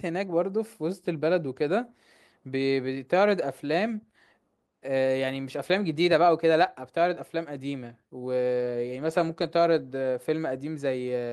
هناك برضو في وسط البلد وكده بي- بتعرض افلام آه، يعني مش افلام جديده بقى وكده لا بتعرض افلام قديمه ويعني مثلا ممكن تعرض آه، فيلم قديم زي آه،